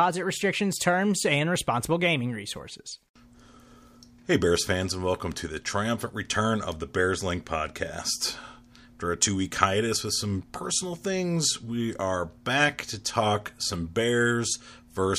deposit restrictions, terms, and responsible gaming resources. Hey, Bears fans, and welcome to the triumphant return of the Bears Link podcast. After a two week hiatus with some personal things, we are back to talk some Bears